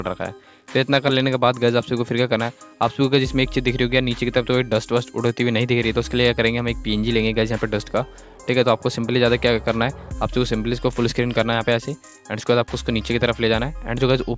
रखा है तो इतना कर लेने के बाद गैस आप सबको फिर क्या करना है आप सभी जिसमें एक चीज़ दिख रही होगी नीचे की तरफ तो डस्ट वस्ट उड़ती हुई नहीं दिख रही है तो उसके लिए क्या करेंगे हम एक पी लेंगे गैस यहाँ पर डस्ट का ठीक है तो आपको सिंपली ज़्यादा क्या करना है आप जो सिंपली इसको फुल स्क्रीन करना है यहाँ पे ऐसे एंड उसके बाद आपको उसको नीचे की तरफ ले जाना है एंड जो गैस